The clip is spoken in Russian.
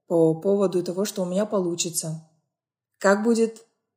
по поводу того, что у меня получится. Как будет